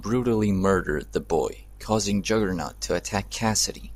brutally murdered the boy, causing Juggernaut to attack Cassidy,